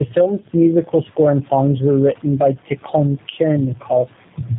The film's musical score and songs were written by Tikhon Khrennikov.